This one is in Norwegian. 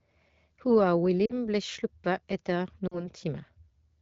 Hua Huilin ble sluppet etter timer.